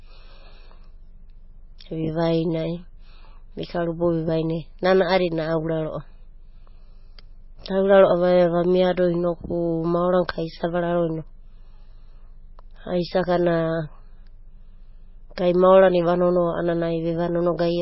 vi vainai. Vikarubou vi vainai, nana a'adina aura ro'a daura ro'a vamiado inoku maora na ka isa vararoa ai isa gana gai maorana eva nonoava a'anai veva nonoa, gai